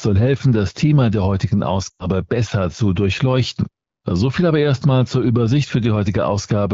soll helfen, das Thema der heutigen Ausgabe besser zu durchleuchten. So viel aber erstmal zur Übersicht für die heutige Ausgabe